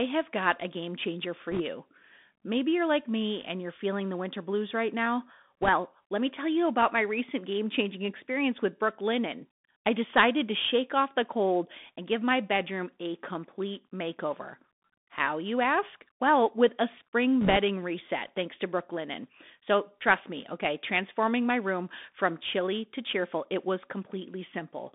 have got a game changer for you. Maybe you're like me and you're feeling the winter blues right now. Well, let me tell you about my recent game changing experience with Brooklinen. I decided to shake off the cold and give my bedroom a complete makeover. How, you ask? Well, with a spring bedding reset, thanks to Brooklinen. So trust me, okay, transforming my room from chilly to cheerful, it was completely simple.